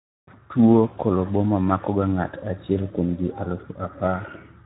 tuwo coloboma makoga ng'ato achiel kuom ji aluf apar